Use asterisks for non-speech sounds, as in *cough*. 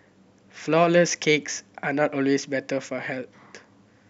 flourless cakes are not always better for health *unintelligible*